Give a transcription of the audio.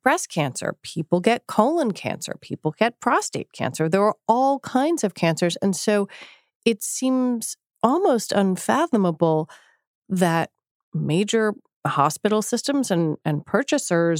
breast cancer, people get colon cancer, people get prostate cancer. There are all kinds of cancers. And so it seems almost unfathomable that major hospital systems and, and purchasers